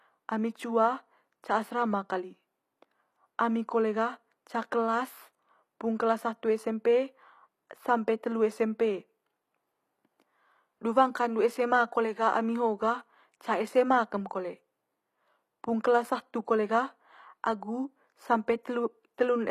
ami cua ca asrama kali. Ami kole gah ca kelas pung kelas satu SMP sampe telu SMP. Du wangkan'n du SMA kole gah ami ho gah ca SMA kem kole, pung kelas satu kole gah agu sampe telu telu'n